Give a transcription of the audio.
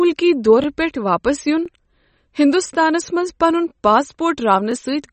ملکی دورٕ پیٹھہٕ واپس یِن ہندستانس منز پنن پاسپورٹ راونہٕ ستۍ